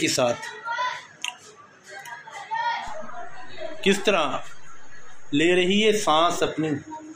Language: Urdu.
کے ساتھ کس طرح لے رہی ہے سانس اپنی